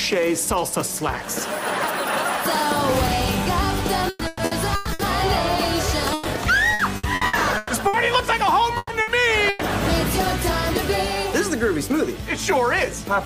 Shay salsa slacks. groovy smoothie. It sure is. Happy